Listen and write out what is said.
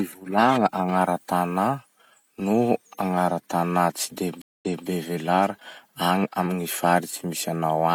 Mivolagna agnara tanà noho agnara tanà tsy de be velara agny amy gny faritsy misy anao